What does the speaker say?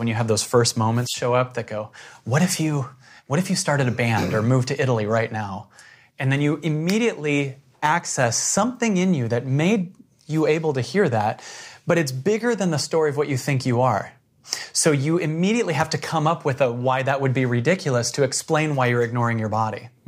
when you have those first moments show up that go, what if you, what if you started a band or moved to Italy right now? And then you immediately access something in you that made you able to hear that but it's bigger than the story of what you think you are. So you immediately have to come up with a why that would be ridiculous to explain why you're ignoring your body.